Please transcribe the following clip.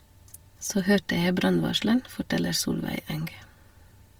Så hørte jeg brannvarsleren, forteller Solveig Eng.